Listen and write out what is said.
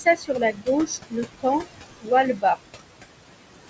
sur la gauche le camp Walbah.